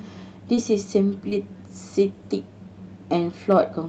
this is simplistic and flawed